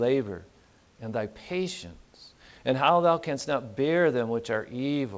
labor, and thy patience, and how thou canst not bear them which are evil,